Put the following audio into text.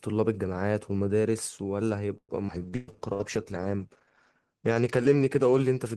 طلاب الجامعات والمدارس ولا هيبقى محبين القراءة بشكل عام يعني كلمني كده قول لي انت في